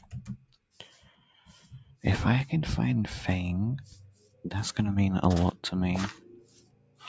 If I can find Fang, that's gonna mean a lot to me.